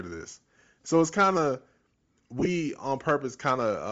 of this. So it's kind of, we on purpose kind of,